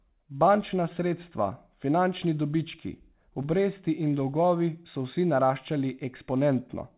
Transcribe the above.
Bančna sredstva, finančni dobički, obresti in dolgovi, so vsi naraščali eksponentno.